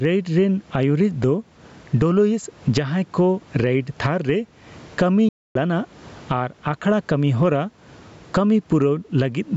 Raid ᱨᱮᱱ ᱟᱹᱭᱩᱨᱤᱡ ᱫᱚ ᱰᱞᱳᱭᱤᱥ, ᱡᱟᱦᱟᱭ ᱠᱚ ᱨᱮᱭᱤᱰ ᱛᱷᱟᱨ ᱨᱮ ᱠᱟᱹᱢᱤ ᱧᱮᱞᱟᱱᱟᱜ ᱟᱨ ᱟᱠᱷᱲᱟ ᱠᱟᱹᱢᱤ ᱦᱚᱨᱟ ᱠᱟᱹᱢᱤ ᱯᱩᱨᱟᱹᱣ ᱞᱟᱹᱜᱤᱫ